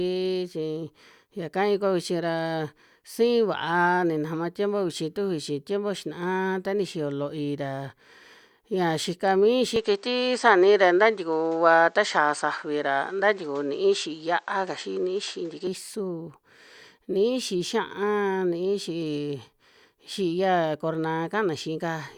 vii chi ya kai kua vichi raa siin va'a ninajma tiempo vichi tufi chi, tiempo xinaa ta ni xiyo looi ra, ya xika mii xi kiti sanii ra nta ntikuuva ta xia safi ra nta tikuu, ni'i xi'í yiáa kaxi, ni'i xi'í tikisuu, ni'i xi'í xia'a, ni'i xi'í xi'i ya cornaa kana xii'ka,